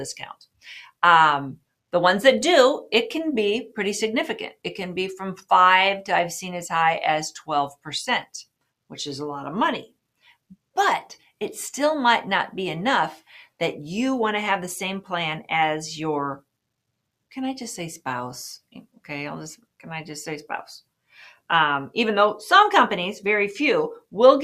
discount. Um, the ones that do, it can be pretty significant. It can be from 5 to I've seen as high as 12%, which is a lot of money. But it still might not be enough that you want to have the same plan as your, can I just say spouse? Okay, I'll just, can I just say spouse? Um, even though some companies, very few, will